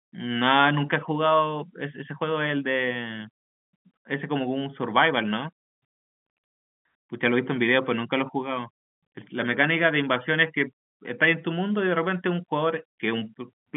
no, nunca he jugado ese, ese juego, el de... Ese como un survival, ¿no? Usted lo he visto en video, pues nunca lo he jugado. Es- La mecánica de invasión es que estás en tu mundo y de repente un jugador, que es un